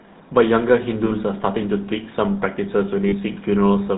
but younger Hindus are starting to tweak some practices when they seek funeral